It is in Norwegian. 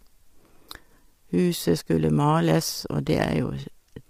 Huset skulle males, og det er jo sj